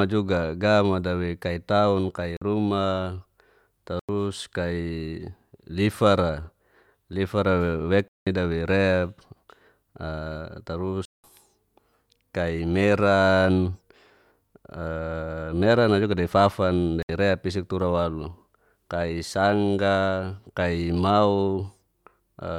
ma juga gam a dawei kai taun kai ruma tarus kai lifa ra lifa ra lekan i dawei rep a tarus kai meran, a meran ajuga nawei fafan dawei rep isi tura waluk kai sangga kai mau a